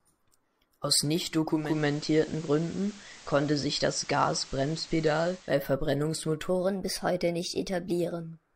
Aus nicht dokumentierten Gründen konnte sich das Gas-Brems-Pedal bei Verbrennungsmotoren bis heute nicht etablieren.